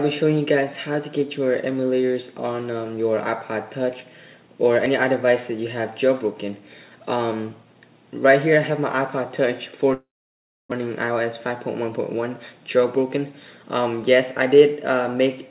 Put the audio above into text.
be showing you guys how to get your emulators on um, your iPod Touch or any other device that you have jailbroken. Um, right here I have my iPod Touch 4G running iOS 5.1.1 jailbroken. Um, yes, I did uh, make